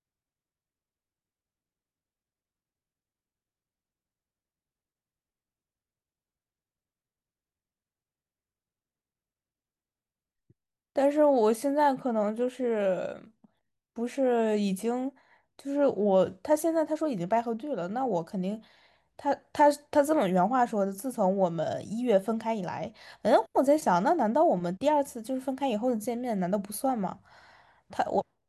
但是我现在可能就是不是已经就是我他现在他说已经掰回剧了，那我肯定他他他这么原话说的，自从我们一月分开以来，嗯，我在想，那难道我们第二次就是分开以后的见面，难道不算吗？